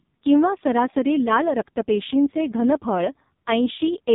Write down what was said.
किंवा सरासरी लाल रक्तपेशींचे घनफळ ऐंशी